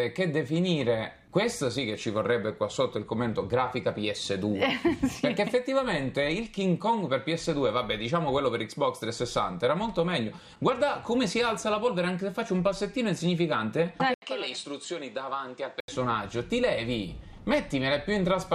che definire questo sì che ci vorrebbe qua sotto il commento grafica PS2. sì. Perché effettivamente il King Kong per PS2, vabbè, diciamo quello per Xbox 360, era molto meglio. Guarda come si alza la polvere anche se faccio un passettino insignificante. Ah, Ma che le istruzioni davanti al personaggio? Ti levi, mettimele più in